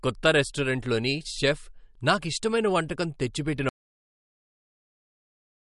కొత్త రెస్టారెంట్లోని చెఫ్ నాకు ఇష్టమైన వంటకం తెచ్చిపెట్టినప్పుడు